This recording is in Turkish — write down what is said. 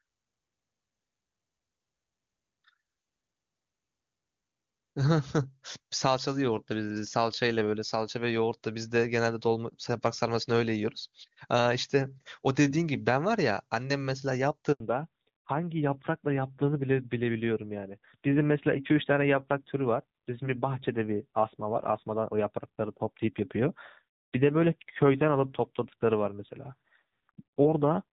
Salçalı yoğurtla biz salçayla böyle salça ve yoğurtla biz de genelde dolma yaprak sarmasını öyle yiyoruz. Aa, işte o dediğin gibi ben var ya annem mesela yaptığında hangi yaprakla yaptığını bile bilebiliyorum yani. Bizim mesela iki üç tane yaprak türü var. Bizim bir bahçede bir asma var. Asmadan o yaprakları toplayıp yapıyor. Bir de böyle köyden alıp topladıkları var mesela. Orada